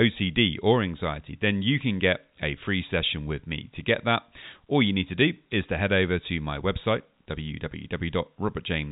OCD or anxiety, then you can get a free session with me. To get that, all you need to do is to head over to my website, www.robertjamescoaching.com,